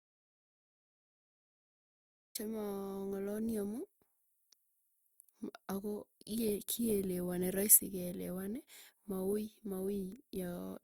achame ang'alaliii amuu ak kielewani raisi keelwani, maui maui yoo